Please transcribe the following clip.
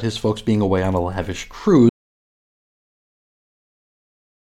his folks being away on a lavish cruise, much